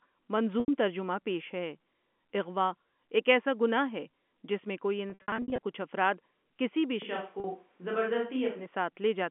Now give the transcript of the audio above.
منظوم ترجمہ پیش ہے اغوا ایک ایسا گناہ ہے جس میں کوئی انسان یا کچھ افراد کسی بھی شخص کو زبردستی اپنے ساتھ لے